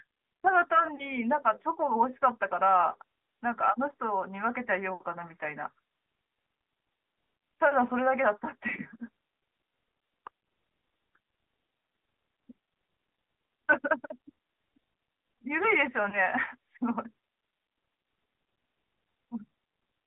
ただ単になんかチョコが欲しかったから、なんかあの人に分けてあげようかな、みたいな。ただそれだけだったっていう。緩いですよね。すごい。